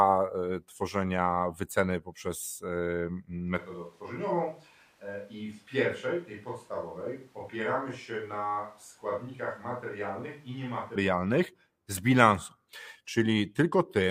e, tworzenia wyceny poprzez e, metodę odtworzeniową e, i w pierwszej, tej podstawowej, opieramy się na składnikach materialnych i niematerialnych z bilansu. Czyli tylko tym,